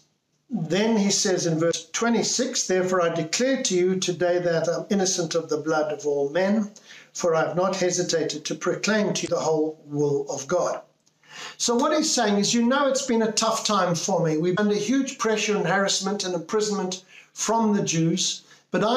Then he says in verse 26 Therefore I declare to you today that I'm innocent of the blood of all men for I have not hesitated to proclaim to the whole will of God. So, what he's saying is, you know, it's been a tough time for me. We've under huge pressure and harassment and imprisonment from the Jews, but